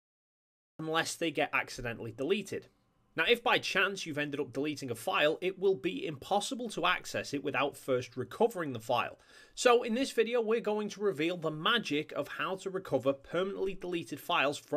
unless they get accidentally deleted. Now, if by chance you've ended up deleting a file, it will be impossible to access it without first recovering the file. So in this video, we're going to reveal the magic of how to recover permanently deleted files from